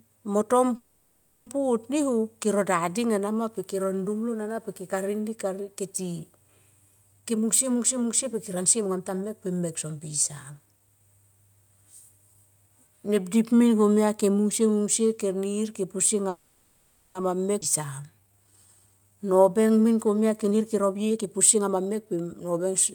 Reotom pu oh te ho keno da ding ana ma pe ke. Ro ndum lon ana pe ke karing ni karing ni ke ti mung sie, mung sie, mung sie pe ke rang sie mong ngam ta mek pe mek son pisa. Nep dip min komia ke mung sie mung sie ke nir ke posie monga ma mek pisa. Nobeng min komia ke nir ke rovie ke posie monga ma mek pe nobeng,